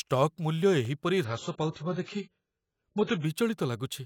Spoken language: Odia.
ଷ୍ଟକ୍ ମୂଲ୍ୟ ଏହିପରି ହ୍ରାସ ପାଉଥିବା ଦେଖି ମୋତେ ବିଚଳିତ ଲାଗୁଛି।